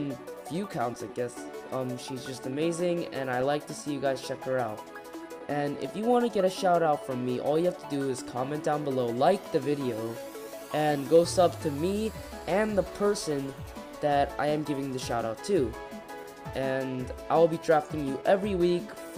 view counts, I guess. Um, she's just amazing, and I like to see you guys check her out. And if you want to get a shout out from me, all you have to do is comment down below, like the video, and go sub to me and the person that I am giving the shout out to. And I will be drafting you every week